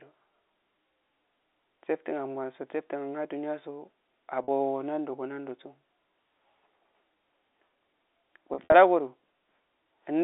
seftunamum ansso seftun ana dunyaso abo nando go nando soh gochalagodu gindigu